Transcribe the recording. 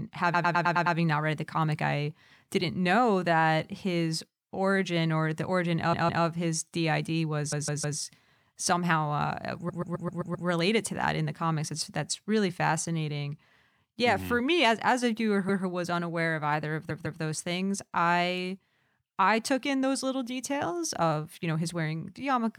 having not read the comic, I didn't know that his origin or the origin of his DID was somehow uh, related to that in the comics. It's, that's really fascinating. Yeah, mm-hmm. for me as as a viewer who was unaware of either of those things, I I took in those little details of, you know, his wearing the yarmulke